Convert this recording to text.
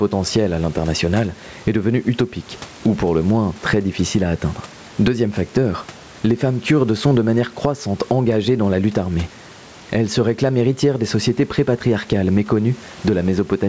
potentiel à l'international, est devenu utopique, ou pour le moins très difficile à atteindre. Deuxième facteur, les femmes kurdes sont de manière croissante engagées dans la lutte armée. Elles se réclament héritières des sociétés prépatriarcales méconnues de la Mésopotamie